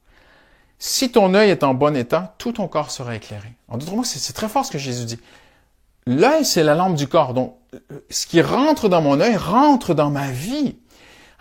Si ton œil est en bon état, tout ton corps sera éclairé. En d'autres mots, c'est très fort ce que Jésus dit. L'œil, c'est la lampe du corps. Donc, ce qui rentre dans mon œil rentre dans ma vie.